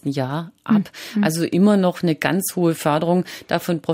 Jahr ab. Mhm. Also immer noch eine ganz hohe Förderung. Davon